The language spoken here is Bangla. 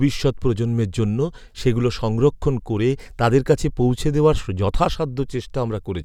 ভবিষ্যৎ প্রজন্মের জন্য সেগুলো সংরক্ষণ করে তাদের কাছে পৌঁছে দেওয়ার যথাসাধ্য চেষ্টা আমরা করে